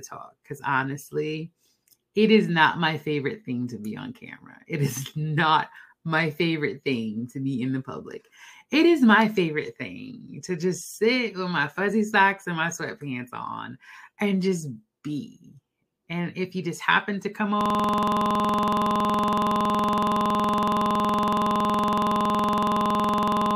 talk, because honestly, it is not my favorite thing to be on camera. It is not my favorite thing to be in the public. It is my favorite thing to just sit with my fuzzy socks and my sweatpants on and just be and if you just happen to come